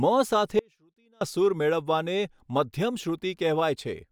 સાથે સૂર મેળવવાને મધ્યમશ્રુતિ કહેવાય છે.